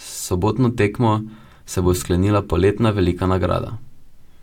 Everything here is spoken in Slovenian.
S sobotno tekmo se bo sklenila poletna velika nagrada.